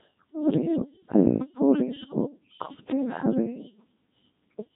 Maryan ayay boolisku qabteen xalay